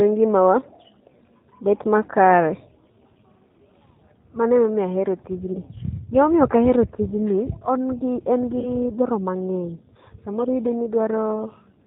ngimawa bet makare. Mano ema omiyo ahero tijni. Gima omiyo ok ahero tijni engi engi dwaro mang'eny samoro iyudoni idwaroo